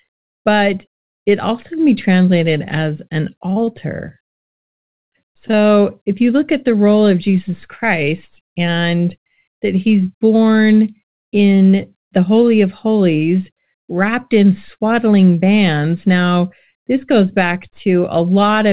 but it also can be translated as an altar so if you look at the role of jesus christ and that he's born in the holy of holies wrapped in swaddling bands now this goes back to a lot